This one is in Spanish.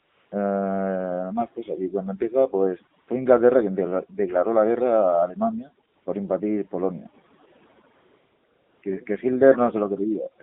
eh, más cosas. Y cuando empieza, pues fue Inglaterra quien de- declaró la guerra a Alemania por invadir Polonia, que, que Hitler no se lo creía.